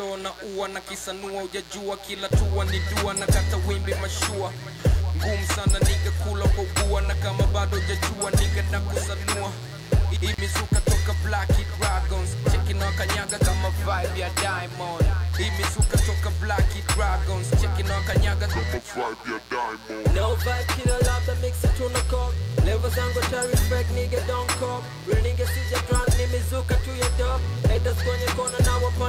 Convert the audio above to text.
na ua na kisanua, ujajua kila tua ni dua na kata wimbi mashua ngumu sana nige kula kwa ugua, na kama bado ujajua nige na kusanua imizuka toka Black Dragons cheki na wakanyaga kama vibe ya Diamond imizuka toka Black Dragons cheki na wakanyaga kama vibe ya Diamond no vibe kila labda mixa tuna cop level zangu tari fake nigga don't cop real nigga sija drunk nimizuka tu ya dope haters kwenye kona want